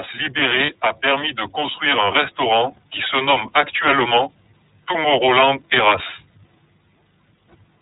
libéré a permis de construire un restaurant qui se nomme actuellement Tomorrowland Terrace.